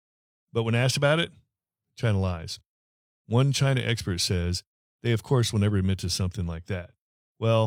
But when asked about it, China lies. One China expert says they, of course, will never admit to something like that. Well,